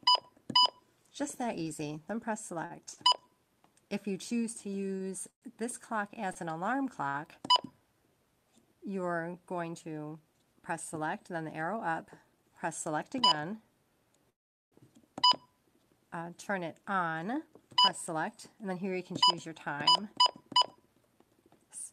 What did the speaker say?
Just that easy. Then press select. If you choose to use this clock as an alarm clock, you're going to press select, then the arrow up, press select again, uh, turn it on, press select, and then here you can choose your time.